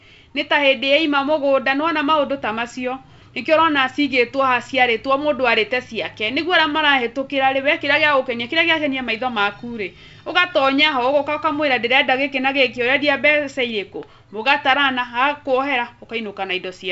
nĩta hĩndĩ yauma mũgũnda, nĩwona maũndũ ta macio, nĩkĩo ũrona cigĩtwo haha ciarĩtwo mũndũ arĩte ciake, nĩguo arĩa marahĩtũkĩra rĩ kĩndũ kĩrĩa gĩakenia maitho maku rĩ, ũgatonya ho, ũgoka ũkamwĩra ndĩrenda gĩkĩ na gĩkĩ, ũrendia mbeca irĩkũ, mũgatarana, agakuohera, ũkainũka na indo